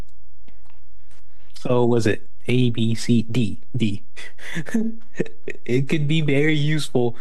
So was it A, B, C, D, D? It could be very useful